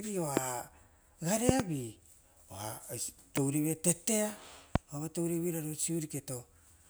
garekepavi ora oisio tourevera tetea